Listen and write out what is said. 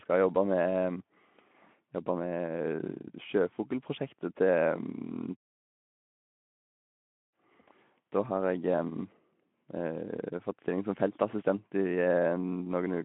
skal jobbe med jobbe med sjøfugl-prosjektet til Da har jeg fått stilling som feltassistent i noen